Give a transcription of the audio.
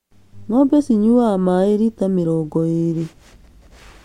Ng'ombe cinyuaga maaĩ rita mĩrongo ĩĩrĩ